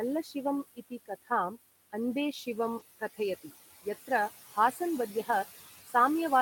नल्लशिवम् इति कथां अन्बे सिवम् कथयति, यत्र हासन् वर्यः